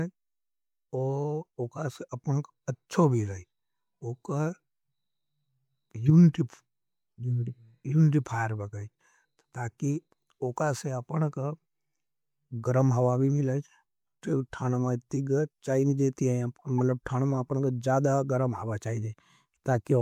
औ उका से। अपनक अच्छो भी रही उका यूनिटी फायर भी रहेज ताकि उका से अपनका गर्म हवा भी मिले। तो थानमा इतनी चाहिए नहीं देती है ताकि तानमा अपनका ज़्यादा गर्म हवा चाहिए ताकि उका सोड़ी गर्म